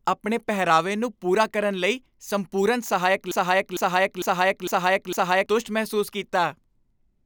ਆਪਣੇ ਪਹਿਰਾਵੇ ਨੂੰ ਪੂਰਾ ਕਰਨ ਲਈ ਸੰਪੂਰਨ ਸਹਾਇਕ ਸੰਤੁਸ਼ਟ ਮਹਿਸੂਸ ਕੀਤਾ।